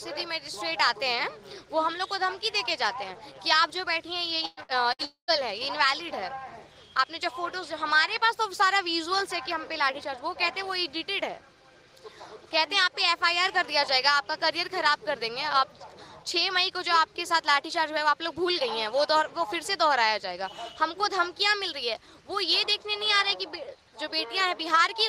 city magistrate आते हैं वो हम लोग को धमकी दे के जाते हैं कि आप जो बैठी हैं ये इलीगल है ये इनवैलिड है आपने जब फोटोज हमारे पास तो सारा विजुअल्स है कि हम पे लाठीचार्ज वो कहते हैं वो एडिटेड है कहते हैं आप पे एफआईआर कर दिया जाएगा आपका करियर ख़राब कर देंगे आप छः मई को जो आपके साथ लाठी चार्ज हुआ है आप लोग भूल गई हैं वो दोहर वो फिर से दोहराया जाएगा हमको धमकियाँ मिल रही है वो ये देखने नहीं आ रहा है कि जो बेटियां हैं बिहार की